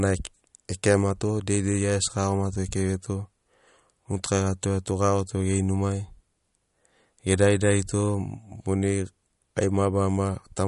ge keamato deidei gia gesi ga iagomato e keveto motukai ga toreato ga iagoto geri numai ge daridarito monai gai mabarama tauma